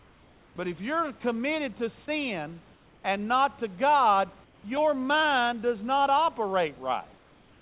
But if you're committed to sin and not to God, your mind does not operate right.